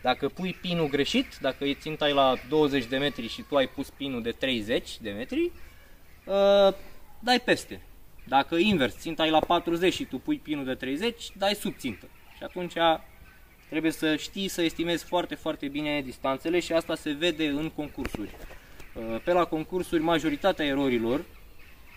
Dacă pui pinul greșit, dacă e ținta la 20 de metri și tu ai pus pinul de 30 de metri, uh, dai peste. Dacă invers, ținta la 40 și tu pui pinul de 30, dai sub țintă. Și atunci trebuie să știi să estimezi foarte, foarte bine distanțele și asta se vede în concursuri. Uh, pe la concursuri, majoritatea erorilor